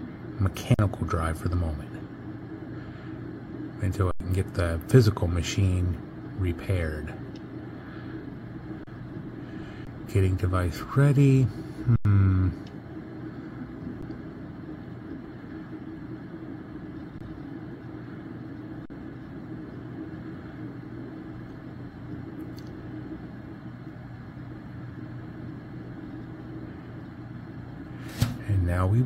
mechanical drive for the moment until can get the physical machine repaired. Getting device ready. Hmm. now we